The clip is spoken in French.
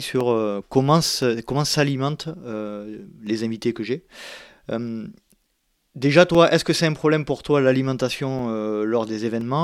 sur comment, comment s'alimentent les invités que j'ai. déjà, toi, est-ce que c'est un problème pour toi l'alimentation lors des événements